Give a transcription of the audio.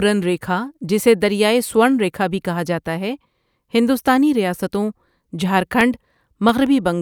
ریکھا جسے دریائے سوورن ریکھا بھی کہا جاتا ہے ہندوستانی ریاستوں جھارکھنڈ، مغربی